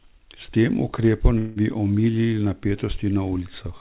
S tem ukrepom bi omilili napetosti na ulicah.